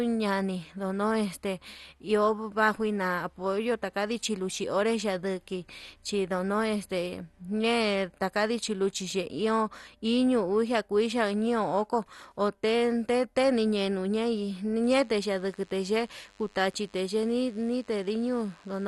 nani ndono este iho vagina pollo ndaka lichi luchi iho onré chanduki chidono este ñe'e takadi chiluchi chi iho iño uxia kuxhia ño'o oko, oten teni ñeñu ñai teñete chanduku teye tachi nii teñi tediño ndunuu